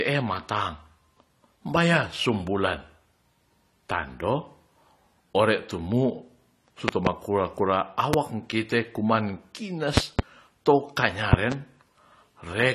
te matang baya subulan tando ore tumu sutoma kura kura awak kite kuma kinas to kanyaren